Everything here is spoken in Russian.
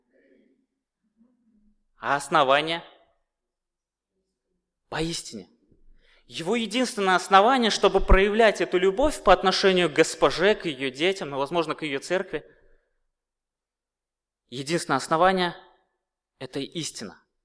А основание? Поистине. Его единственное основание, чтобы проявлять эту любовь по отношению к госпоже, к ее детям, и, ну, возможно, к ее церкви, единственное основание – это истина.